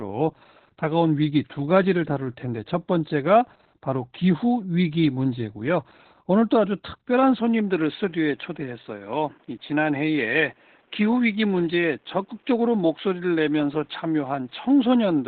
다가온 위기 두 가지를 다룰 텐데 첫 번째가 바로 기후 위기 문제고요. 오늘 또 아주 특별한 손님들을 스튜디오에 초대했어요. 지난 해에 기후 위기 문제에 적극적으로 목소리를 내면서 참여한 청소년들